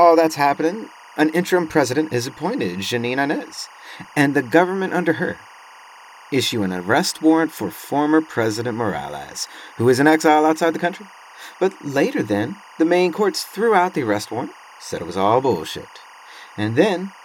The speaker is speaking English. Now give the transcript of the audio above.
all that's happening, an interim president is appointed, Jeanine Áñez, and the government under her issue an arrest warrant for former President Morales, who is in exile outside the country. But later, then, the main courts threw out the arrest warrant, said it was all bullshit. And then,